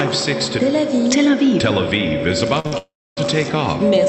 256 to Tel Aviv. Tel Aviv. Tel Aviv is about to take off. Merci